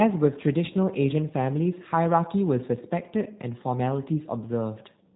as with traditional Asian families hierarchy was respected and formalities observed